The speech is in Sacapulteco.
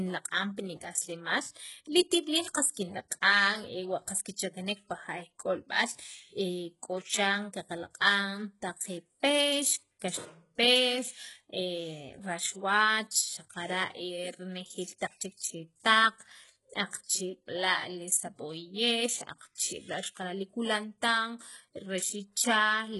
kinlaq'an pi nik'aslemaal li tib'iliil qas kinlaq'an ewa' qas kichakanek pi jaay k'olb'al k'o chirna qalak'an pex kaxlanpex raxwach xaqara' rrenejeel nik'yaj chek chetaq aqache' b'la' li seb'oyex qaqche' b'la' kulantan, rax ichaj,